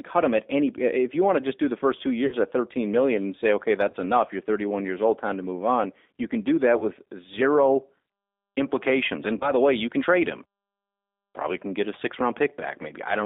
cut him at any if you want to just do the first 2 years at 13 million and say, "Okay, that's enough. You're 31 years old, time to move on." You can do that with zero implications. And the way, you can trade him. Probably can get a six round pick back, maybe. I don't